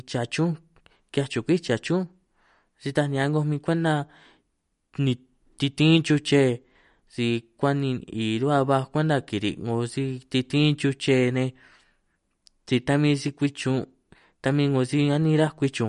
chachúnj ki'hiaj chukwí chachúnj, si itaj ni huin a'ngo huin kwenta titín chuche si kuan' ni 'i ruhua ba kwenta kiri' 'ngo sa titín chuche nej, si ta huin si kwin chun' ta min 'ngo si anin ruhuaj kwi chunj